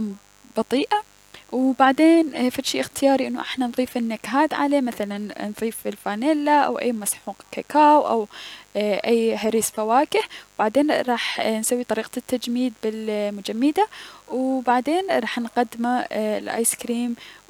بطيئة، و بعدين فد شي اختياري انو احنا نضيف نكهات عليه مثلا نضيف الفانيلا او اي مسحوق كاكاو او اي هريس فواكه، بعدين راح نسوي طريقة التجميد بالمجمدة و بعدين نقدمه لل ايس كريم